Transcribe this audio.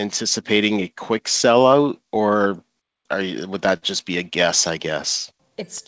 anticipating a quick sellout, or you, would that just be a guess? I guess it's